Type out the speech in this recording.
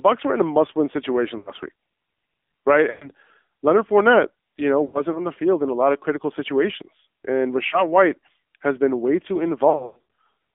Bucs were in a must-win situation last week, right? Leonard Fournette, you know, wasn't on the field in a lot of critical situations, and Rachaad White has been way too involved